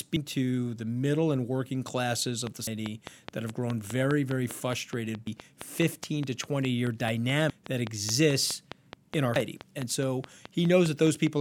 speaking to the middle and working classes of the society that have grown very, very frustrated the 15 to 20 year dynamic that exists in our society. And so he knows that those people